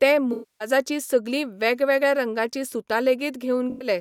तें मुमताजाची सगलीं वेगवेगळ्या रंगाचीं सुतां लेगीतघेवन